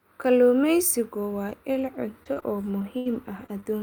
Kalluumaysigu waa il cunto oo muhiim ah aduunka.